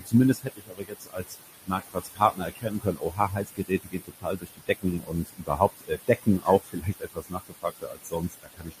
zumindest hätte ich aber jetzt als Marktplatzpartner erkennen können, oha, Heizgeräte gehen total durch die Decken und überhaupt äh, Decken auch vielleicht etwas nachgefragter als sonst. Da kann ich dann